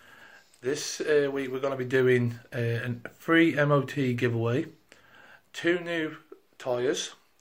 This uh, week we're going to be doing uh, a free MOT giveaway, two new tyres,